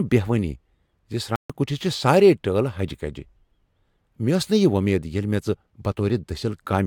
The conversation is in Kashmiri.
بہوٲنٕے ز سرٛانہٕ کُٹِھس چھےٚ سارییہ ہجہِ كٕجہِ ۔ مےٚ ٲس نہٕ یہ وۄمید ییٚلہ مےٚ ژٕ بطور دٔسِل کامہ